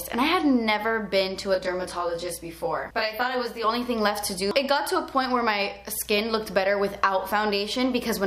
and I had never been to a dermatologist before but I thought it was the only thing left to do. It got to a point where my skin looked better without foundation because